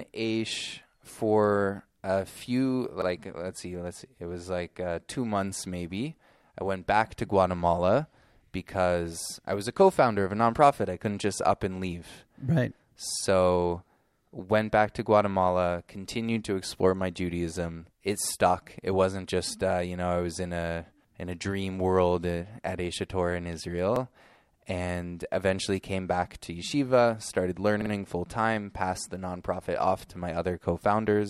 Aish for a few like let's see let's see, it was like uh, two months maybe i went back to guatemala because i was a co-founder of a nonprofit i couldn't just up and leave right so went back to guatemala continued to explore my judaism it stuck it wasn't just uh, you know i was in a in a dream world uh, at, at Aish HaTorah in israel and eventually came back to yeshiva started learning full time passed the nonprofit off to my other co-founders